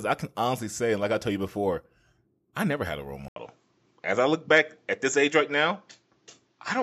I can honestly say, and like I told you before, I never had a role model. As I look back at this age right now, I don't